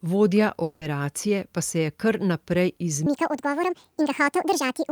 Vodja operacije pa se je kar naprej izmikal odgovorom in ga hotel držati